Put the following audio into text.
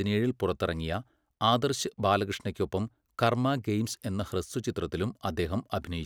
പതിനേഴിൽ പുറത്തിറങ്ങിയ ആദർശ് ബാലകൃഷ്ണയ്ക്കൊപ്പം 'കർമ്മ ഗെയിംസ്' എന്ന ഹ്രസ്വചിത്രത്തിലും അദ്ദേഹം അഭിനയിച്ചു.